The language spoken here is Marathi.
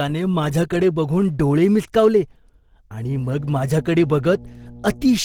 माझ्याकडे बघून डोळे मिचकावले आणि मग माझ्याकडे बघत अतिशय